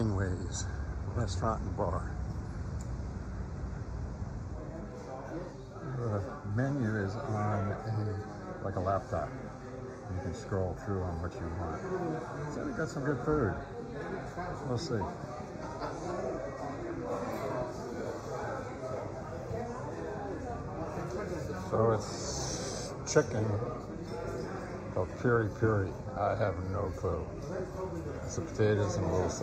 Hemingway's restaurant and bar. The menu is on a, like a laptop. You can scroll through on what you want. So we got some good food. We'll see. So it's chicken or oh, piri piri. I have no clue. It's potatoes and a little